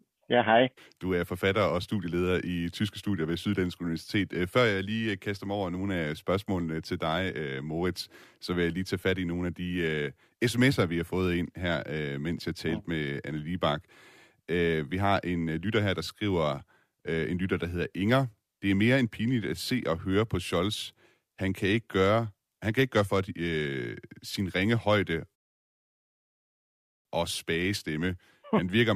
Ja, hej. Du er forfatter og studieleder i Tyske Studier ved Syddansk Universitet. Øh, før jeg lige øh, kaster mig over nogle af spørgsmålene til dig, øh, Moritz, så vil jeg lige tage fat i nogle af de sms'er, vi har fået ind her, mens jeg talte ja. med Anne Libak. Vi har en lytter her, der skriver, en lytter, der hedder Inger. Det er mere end pinligt at se og høre på Scholz. Han kan ikke gøre, han kan ikke gøre for uh, sin ringe højde og spage stemme. Han virker